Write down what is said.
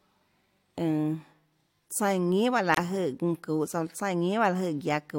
jøè guunå çuhå tsouã tsaíãñinhà bahâ láhå jøèguiaå çuhå